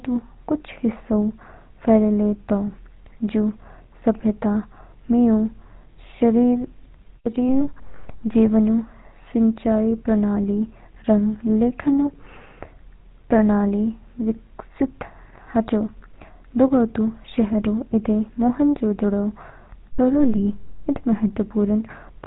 कुछ हिस्सऊ फैलेले तो। जू सभ्यता मीऊ शहरी जीवनऊ, सिंचाई प्रणाली, रंग लेखन प्रणाली विकसित हाचो। दोगतो शहरऊ इद, मोहनजोदड़ो, तरो ली इद महत्वपूर्ण